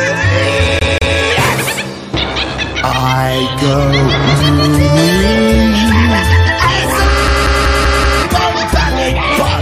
Yes. I go.